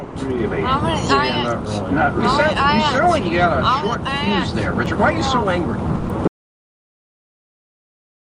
Really? Yeah, not really. You sound like you got a short fuse there, Richard. Why are you so angry?